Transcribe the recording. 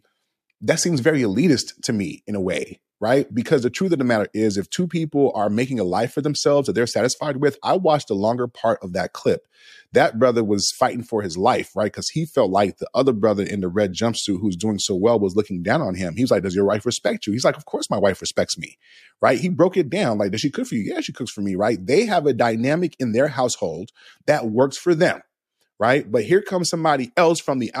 that seems very elitist to me in a way right? Because the truth of the matter is, if two people are making a life for themselves that they're satisfied with, I watched the longer part of that clip. That brother was fighting for his life, right? Because he felt like the other brother in the red jumpsuit who's doing so well was looking down on him. He was like, Does your wife respect you? He's like, Of course my wife respects me, right? He broke it down like, Does she cook for you? Yeah, she cooks for me, right? They have a dynamic in their household that works for them, right? But here comes somebody else from the